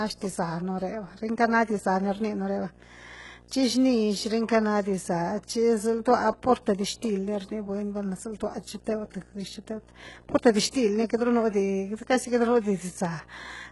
na zhitixanu re va rinca na diza ni rninu reva chi shnishi rinca na dizxa chi zandua’a purte dixtil ni rnibuny valna si nduaa chuteu thy geedx chiteuth purte dizxil ni catru nudi cas quitru nu di diza